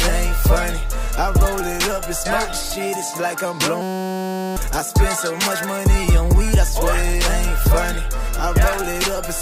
ain't funny. I roll it up and smoke the shit, it's like I'm blowing I spend so much money on weed, I swear it ain't funny. I roll it up and